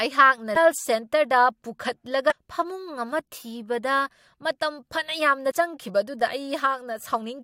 ꯑꯍꯥꯛꯅ health ꯁꯦꯟꯇꯔꯗ ꯄꯨꯈꯠꯂꯒ ꯐꯃꯨꯡ ꯑꯃ ꯊꯤꯕꯗ ꯃꯇꯝ ꯐꯅ ꯌꯥꯝꯅ ꯆꯪꯈꯤꯕ ꯑꯗꯨꯗ ꯑꯩꯍꯥꯛꯅ ꯁꯥꯎꯅꯤꯡꯈꯤ